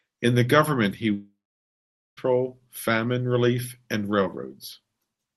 In the government he control, famine relief, and railroads.